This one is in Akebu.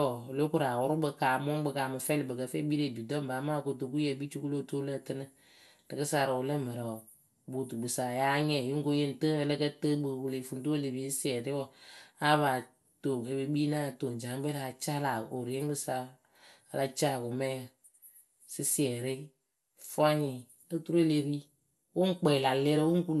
wɔɔ, o lóo koru awʊrʊ kpɨ kɨ a mʊŋ kpɨ kɨ a mɨ fɛlɩ kpɨ kǝ ǝ fɨ ekpii rɨ ebidɔŋpǝ amaa rɨ okotokuyǝ ekpii cukuluʊ o toolu ǝ tɨnɨ. Rɨkɨsa rɨ wɨlǝ mǝrǝ wɔɔ, ŋkpɨ wɨtukpɨsa wǝ́ yáa nyɛɛ yɨ ŋ ko yɨ ŋ tɨɨ. Ǝ lǝ kǝ tɨɨ kpɨ wɨ le fuŋtuwe wɨ le pie sɨsiɛrɩ wɔɔ, áa pa toŋ e pe kpii naa o toŋ jiaŋkpɛrǝ a caa lä wɨrieŋkpɨsa. A la caa akʊmɛɛ sɨsiɛrɩ fwanyɩŋ, oturu e le ri. Wʊ ŋ kpɛɛ lä lɛrǝ wɨ ŋ ku